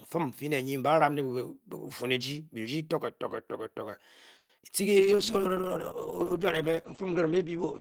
nufem efe le yo baram le no fuu gi